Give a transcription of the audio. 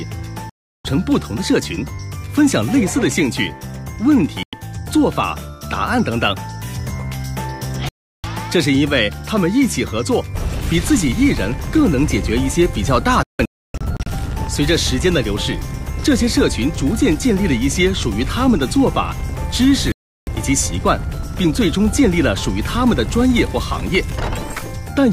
成不同的社群，分享类似的兴趣、问题、做法、答案等等。这是因为他们一起合作，比自己一人更能解决一些比较大的问题。随着时间的流逝。这些社群逐渐建立了一些属于他们的做法、知识以及习惯，并最终建立了属于他们的专业或行业。但